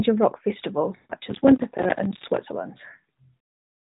rock festivals such as Winterthur in Switzerland.